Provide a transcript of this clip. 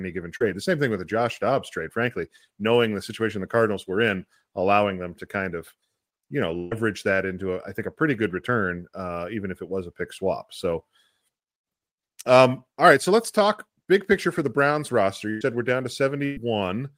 any given trade. The same thing with the Josh Dobbs trade, frankly, knowing the situation the Cardinals were in, allowing them to kind of – you know leverage that into a, I think a pretty good return, uh, even if it was a pick swap. So, um, all right, so let's talk big picture for the Browns roster. You said we're down to seventy one,